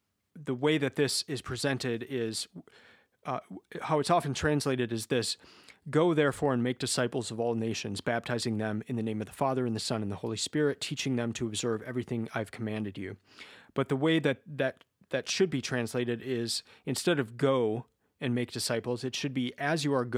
the way that this is presented is uh, how it's often translated is this Go therefore and make disciples of all nations, baptizing them in the name of the Father, and the Son, and the Holy Spirit, teaching them to observe everything I've commanded you. But the way that that, that should be translated is instead of go and make disciples, it should be as you are